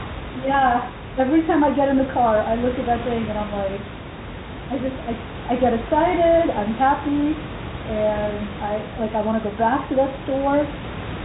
yeah, every time I get in the car, I look at that thing and I'm like, I just, I, I get excited, I'm happy. And I like, I want to go back to that store.